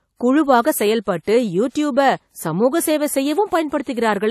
குழுவாக செயல்பட்டு, யூடியூப்ப , சமூக சேவ செய்யவும் பயன்படுத்துகிறார்களே...